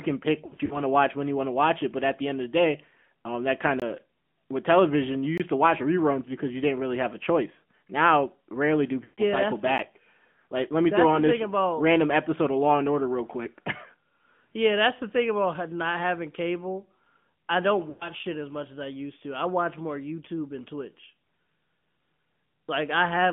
can pick what you want to watch when you want to watch it. But at the end of the day, um, that kind of with television, you used to watch reruns because you didn't really have a choice. Now, rarely do people yeah, cycle back. Like, let me throw on this about, random episode of Law and Order real quick. yeah, that's the thing about not having cable. I don't watch shit as much as I used to. I watch more YouTube and Twitch. Like I have